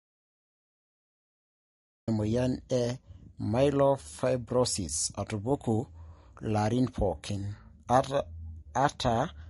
emoyian e myelofibrosis atupuku larin poki, ata